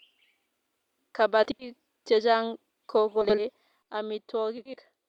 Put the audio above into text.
kabatik chechang' ko kole amitwogik